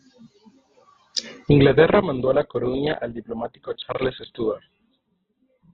Inglaterra mandó a La Coruña al diplomático Charles Stuart.